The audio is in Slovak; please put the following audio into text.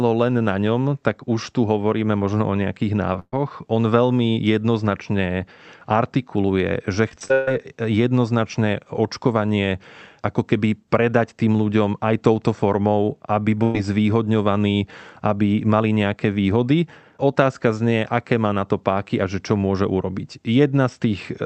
len na ňom, tak už tu hovoríme možno o nejakých návrhoch. On veľmi jednoznačne artikuluje, že chce jednoznačné očkovanie ako keby predať tým ľuďom aj touto formou, aby boli zvýhodňovaní, aby mali nejaké výhody otázka znie, aké má na to páky a že čo môže urobiť. Jedna z tých e,